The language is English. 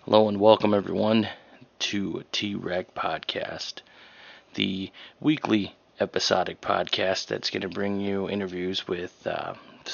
Hello and welcome, everyone, to T Reg Podcast, the weekly episodic podcast that's going to bring you interviews with uh,